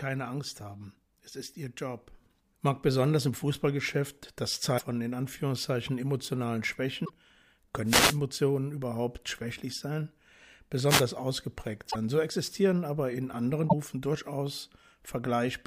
keine Angst haben. Es ist ihr Job. Mag besonders im Fußballgeschäft das Zeigen von in Anführungszeichen emotionalen Schwächen, können denn Emotionen überhaupt schwächlich sein, besonders ausgeprägt sein. So existieren aber in anderen Berufen durchaus vergleichbare